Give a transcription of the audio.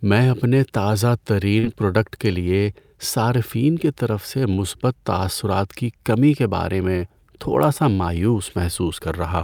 میں اپنے تازہ ترین پروڈکٹ کے لیے صارفین کی طرف سے مثبت تاثرات کی کمی کے بارے میں تھوڑا سا مایوس محسوس کر رہا